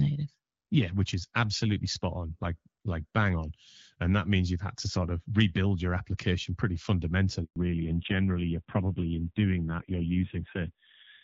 native. Yeah, which is absolutely spot on, like like bang on, and that means you've had to sort of rebuild your application pretty fundamentally, really. And generally, you're probably in doing that, you're using say,